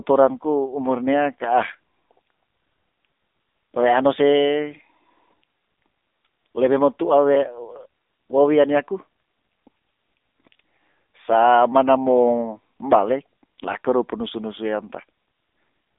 torang ku umur nea kaah weano se lebe metua we wewiani aku sa mana mo mbale lakeru penusu nusu yan tah